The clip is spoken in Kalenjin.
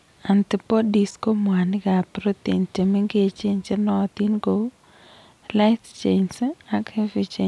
Antibodies ko mwanikab protein chemengech chenootin kou light chains ak heavy